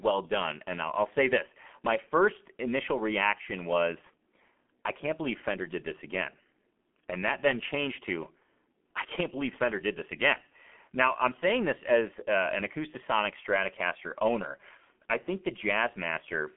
well done. And I'll, I'll say this my first initial reaction was, I can't believe Fender did this again. And that then changed to, I can't believe Fender did this again. Now, I'm saying this as uh, an Acoustasonic Stratocaster owner. I think the Jazzmaster